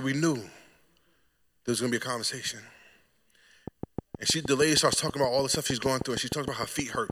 we knew there was going to be a conversation. And she, the lady starts talking about all the stuff she's going through, and she talks about her feet hurt.